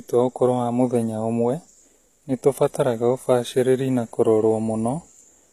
twa ũkũrũ wa mũthenya ũmwe nĩ tũbataraga ũbacĩrĩri na kũroro mũno